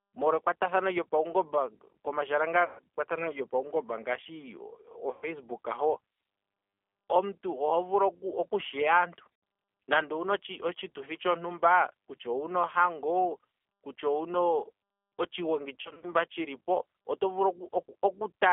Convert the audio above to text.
molwa ekwatathano lyopaungomba ngaashi ofacebook ho, omuntu oho vulu oku- oku shiya aantu, nande owuna otshituthi tsho ntumba. kutya owuna ohango, kutya owuna otshigongi tshontumba tshi lipo, oto vulu oku